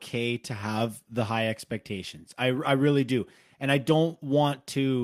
okay to have the high expectations. I, I really do. And I don't want to